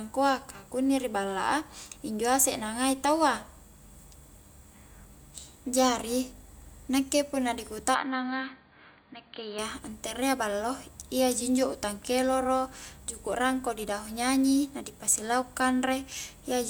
rangkoa ka kunni ri balla a injo asek na ngai taua jari nakke punna di kutaknang a nakke iya nterea ballo iya ji injo utang keloro, juku' rangko di dahu nyanyi, na di pasilau' kanre iyaji